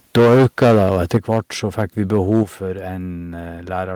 Da auka det, og etter hvert så fikk vi behov for en lærer